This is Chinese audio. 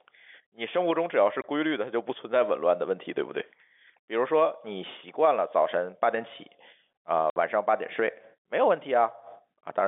你生物钟只要是规律的，它就不存在紊乱的问题，对不对？比如说你习惯了早晨八点起，啊，晚上八点睡，没有问题啊。啊，当然